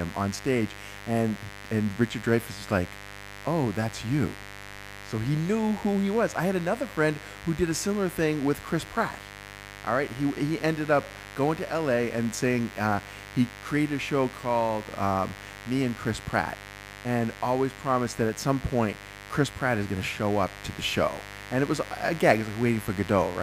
him on stage, and and Richard Dreyfuss is like, "Oh, that's you." So he knew who he was. I had another friend who did a similar thing with Chris Pratt. All right, he he ended up going to L.A. and saying uh, he created a show called um, Me and Chris Pratt, and always promised that at some point Chris Pratt is going to show up to the show. And it was a gag. It's like waiting for Godot, right?